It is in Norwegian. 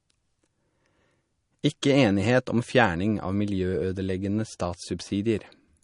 Ikke enighet om fjerning av miljø-ødeleggende statssubsidier.